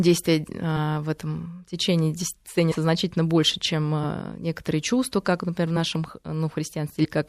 действие а, в этом течении ценится значительно больше, чем а, некоторые чувства, как, например, в нашем ну, христианстве, как,